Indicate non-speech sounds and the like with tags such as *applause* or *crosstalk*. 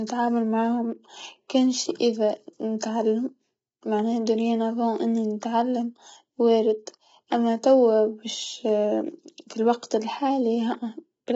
نتعامل معاهم، مكانش إذا نتعلم، معناه يدوني قبل نتعلم وارد، أما توا باش *hesitation* في الوقت الحالي